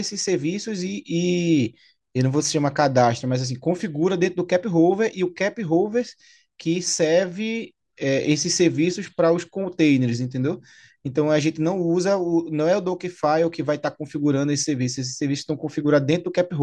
esses serviços e, e eu não vou se chamar cadastro, mas assim, configura dentro do Cap Hover e o Cap Hover que serve é, esses serviços para os containers, entendeu? Então a gente não usa, o, não é o Dockerfile que vai estar configurando esse serviço. Esses serviços estão configurados dentro do CapHover.